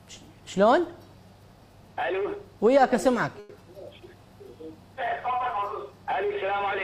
شلون؟ الو وياك اسمعك الو السلام